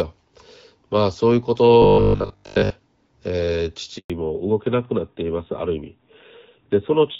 よ。まあそういうことになってねえー、父も動けなくなっていますある意味でその父